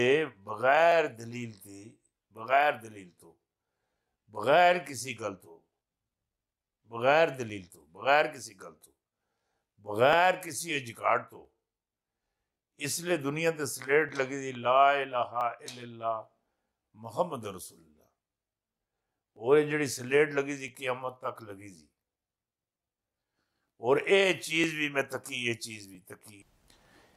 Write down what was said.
بغیر دلیل تھی بغیر دلیل تو بغیر کسی گل تو بغیر دلیل تو بغیر کسی گل تو بغیر کسی اجکار تو اس لیے دنیا تے سلیٹ لگی دی لا الہ الا اللہ محمد رسول اللہ اور جڑی سلیٹ لگی دی قیامت تک لگی دی اور اے چیز بھی میں تکی یہ چیز بھی تکی